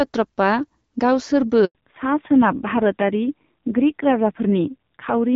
क्षत्रपआ गावसोरबो सा सोनाबाव भारतारि ग्रिक राजाफोरनि खावरिनि